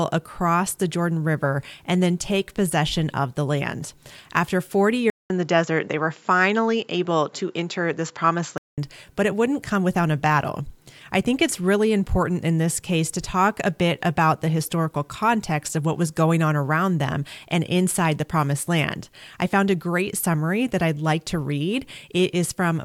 across the Jordan River and then take possession of the land. After 40 years in the desert, they were finally able to enter this promised land, but it wouldn't come without a battle. I think it's really important in this case to talk a bit about the historical context of what was going on around them and inside the Promised Land. I found a great summary that I'd like to read. It is from